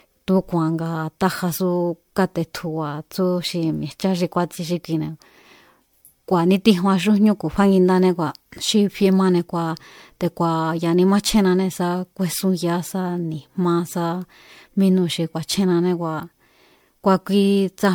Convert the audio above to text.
tu̱úku̱a̱ nga tájasú kátetju a̱ tsú xi mi̱e̱jchá xi kúatsie xí kine̱ kua̱ nítíjuan xújñú ku̱ fángindáñané ku̱a̱ xi fie mane̱ kua̱ te̱ku̱a̱ ya̱ni máchjennanée̱ sá sá kúésúnyaá sá ni̱jmá sá mínúu̱ xi ku̱a̱chjénnanée̱ kua̱ ki